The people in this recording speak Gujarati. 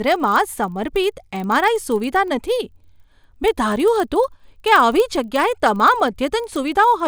કેન્દ્રમાં સમર્પિત એમ.આર.આઈ. સુવિધા નથી. મેં ધાર્યું હતું કે આવી જગ્યાએ તમામ અદ્યતન સુવિધાઓ